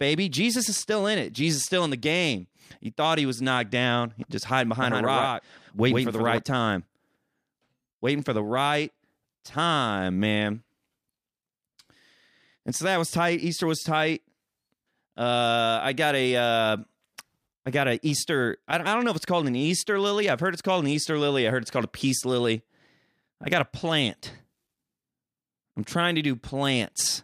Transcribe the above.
baby. Jesus is still in it. Jesus is still in the game. He thought he was knocked down, just hiding behind a rock, waiting for the right time. Waiting for the right time, man. And so that was tight. Easter was tight. Uh, I got a, uh, I got a Easter. I don't know if it's called an Easter lily. I've heard it's called an Easter lily. I heard it's called a peace lily. I got a plant. I'm trying to do plants,